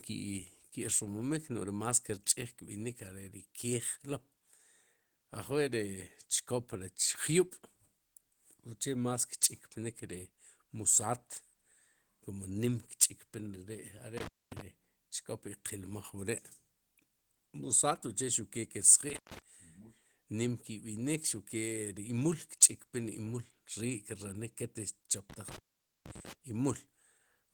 tz'i' kb'ixik are ri ri kk'ob'ruk'ri wnaq ruk'ri achii, kk'ob'ik chu rchejxik ri jaay y chjel rb'i'ri tz'i' xuq ke ri tz'i' k'olik kumu nawal k'o pri ajlb'al q'iij kum nim ri rno'j tz'i'y ri tz'i'ktijtaj rmal njel che ri qaaj qb'ij chre, uche